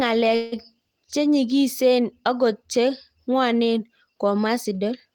ngalek cheng nyikiseng okot cheng kwaneng,"komwa Siddle